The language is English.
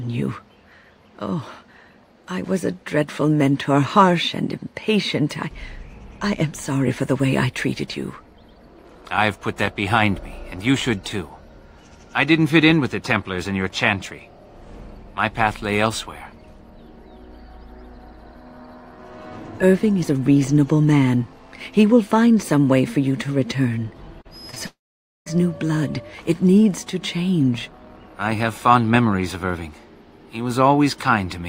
you. Oh, I was a dreadful mentor, harsh and impatient. I, I am sorry for the way I treated you. I've put that behind me, and you should too. I didn't fit in with the Templars in your Chantry. My path lay elsewhere. Irving is a reasonable man. He will find some way for you to return. The Circle new blood. It needs to change. I have fond memories of Irving. He was always kind to